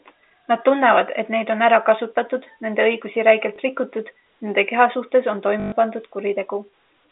Nad tunnevad, et neid on ära kasutatud, nende õigusi räigelt rikutud, nende keha suhtes on toime pandud kuritegu.